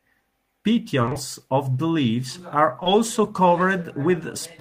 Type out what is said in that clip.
Petioles of the leaves are also covered with